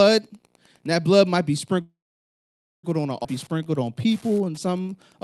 blood and that blood might be sprinkled on an be sprinkled on people in some